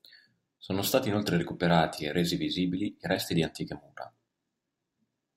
Sono stati inoltre recuperati e resi visibili i resti di antiche mura.